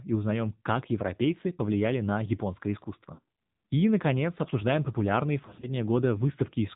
и узнаем, как европейцы повлияли на японское искусство. И, наконец, обсуждаем популярные в последние годы выставки